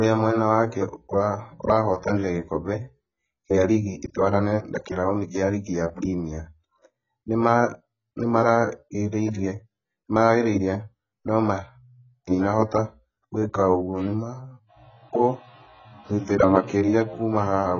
ũrĩa mwena wake ũrahotanire gĩkobe gĩa rigi ĩtwarane na kĩrauni gĩa rigi ya premier. Nĩmarageririe nũmatinahota gũĩka ũguo nĩmakĩrutĩra makĩria kuuma haha